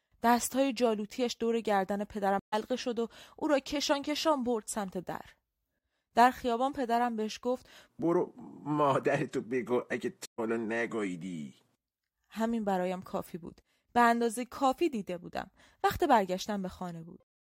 دستهای جالوتیش دور گردن پدرم حلقه شد و او را کشان کشان برد سمت در. در خیابان پدرم بهش گفت برو مادرتو بگو اگه تا حالا نگاییدی همین برایم کافی بود به اندازه کافی دیده بودم وقت برگشتم به خانه بود